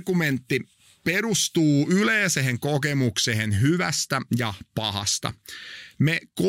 perustuu yleiseen kokemukseen hyvästä ja pahasta me